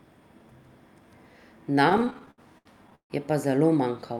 Nam je pa zelo manjkal.